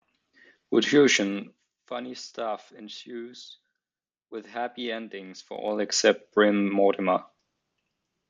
Wodehousian funny stuff ensues, with happy endings for all except Bream Mortimer.